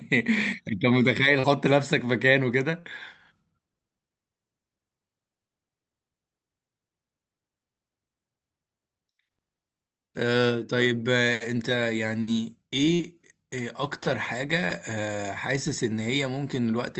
أنت متخيل حط نفسك مكانه كده آه، طيب آه، انت يعني ايه إيه اكتر حاجة آه، حاسس ان هي ممكن الوقت